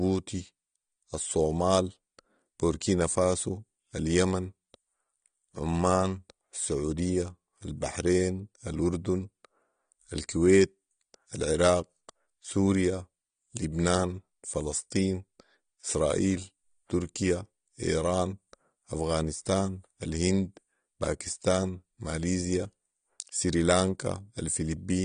،جيبوتي ،الصومال ،بوركينا فاسو ،اليمن ،عمان ،السعوديه ،البحرين ،الاردن ،الكويت، العراق، سوريا ،لبنان ،فلسطين ،اسرائيل ،تركيا ،ايران ،افغانستان ،الهند ،باكستان ،ماليزيا ،سيريلانكا ،الفلبين